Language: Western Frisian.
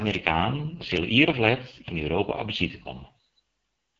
Amerikanen sille ier of let yn Europa op besite komme.